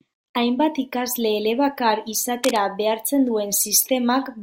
Hainbat ikasle elebakar izatera behartzen duen sistemak